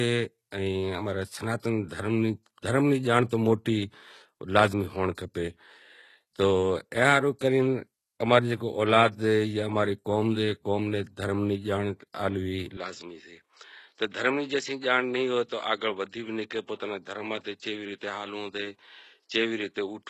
سے ان اماں رو سناتن دھرم نی جانڑ تو موٹی لازمی ہوئینڑ کھپے۔ تو کہیا ہاروں اماں رو جیکو اولاد یا قوم سے قوم نی دھرم نی جانڑ آلوی لازمی سے۔ واپس آوے سے گھر